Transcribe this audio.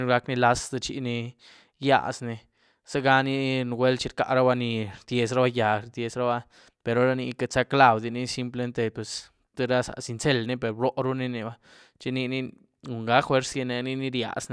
que gac´ni láz chiní gíázni, zieganí nugwuel chi rcáraba ni rtíezraba gyiag, rtíezraba, pero ra ni queitza clab´ di ni, simplemente pus tïé ra za zincel ni per bróo ru ní ba, chi ni ni run ga´ juerz ríazni.